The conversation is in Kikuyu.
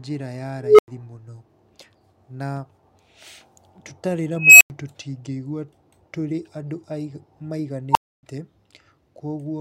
njĩra ya raithi mũno. Na tũtarĩ na tũtingĩigua tũrĩ andũ maiganĩrĩte, kwoguo